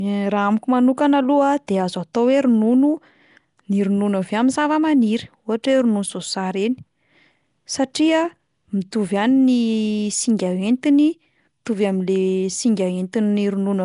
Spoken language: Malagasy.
Raha amiko manokana aloha de azo atao hoe ronono ny ronono avy amin'ny zava-maniry, ohatra hoe ronono soja ireny, satria mitovy ihany ny singa hoentiny, mitovy amin'le singa entin'ny ronono